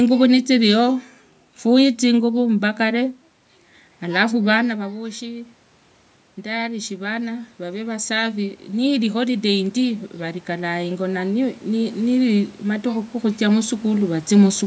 zinguvu niziriho fuye zinguvu mbagare, alafu vana vavusho ndayarishe vana, vavee vasafi, niriholiday ndi vavigala ingo na nivi madhukhu gakhuzia musukulu vazii